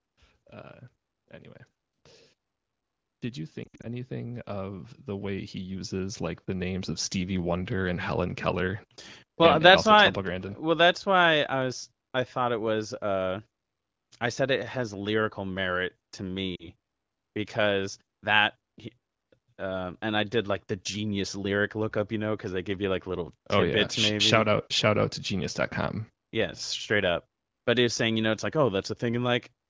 Uh, anyway, did you think anything of the way he uses like the names of Stevie Wonder and Helen Keller? Well, and, that's and why. Temple Grandin? Well, that's why I was. I thought it was. Uh, I said it has lyrical merit to me because that um, and I did like the genius lyric lookup, you know, because they give you like little tidbits. Oh, yeah. Maybe shout out, shout out to genius.com. Yes, straight up. But it was saying, you know, it's like, oh, that's a thing in like